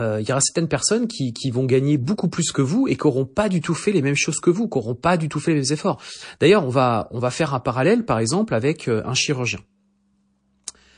aura certaines personnes qui, vont gagner beaucoup plus que vous et qui n'auront pas du tout fait les mêmes choses que vous, qui n'auront pas du tout fait les mêmes efforts. D'ailleurs, on va, on va faire un parallèle, par exemple, avec un chirurgien.